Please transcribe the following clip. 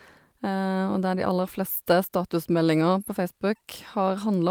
Og det de aller fleste statusmeldinger på Facebook har handla